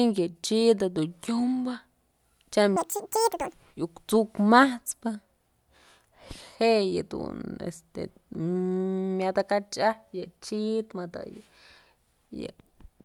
wi'ink yë chid du tyumbë tyam yë chid dun iuk t'suk mat'spë je'e yëdun mya takach ajpë yë chid mëd yë.